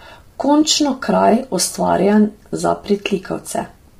Končno kraj, ustvarjen za pritlikavce.